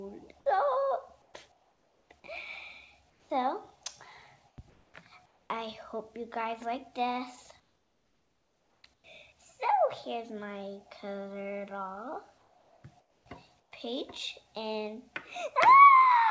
So, I hope you guys like this. So, here's my color doll page and ah!